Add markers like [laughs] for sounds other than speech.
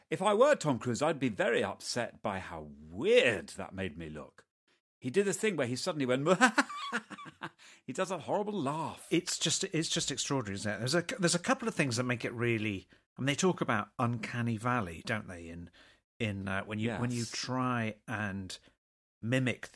if I were Tom Cruise, I'd be very upset by how weird that made me look. He did this thing where he suddenly went. [laughs] [laughs] he does a horrible laugh. It's just it's just extraordinary, isn't it? There's a there's a couple of things that make it really. I mean, they talk about uncanny valley, don't they? In in uh, when you yes. when you try and mimic